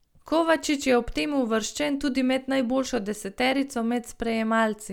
Kovačič je ob tem uvrščen tudi med najboljšo deseterico med sprejemalci.